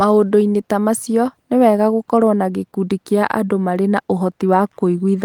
Maũndũ-inĩ ta macio, nĩ wega gũkorũo na gĩkundi kĩa andũ marĩ na ũhoti wa kũiguithania.